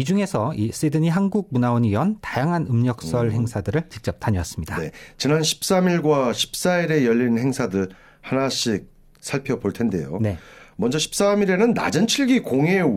중에서 이 시드니 한국문화원이 연 다양한 음력설 음. 행사들을 직접 다녀왔습니다. 네, 지난 13일과 14일에 열린 행사들 하나씩 살펴볼 텐데요. 네. 먼저 13일에는 낮은 칠기 공예